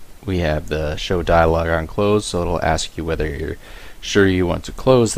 we have the show dialog on close so it'll ask you whether you're sure you want to close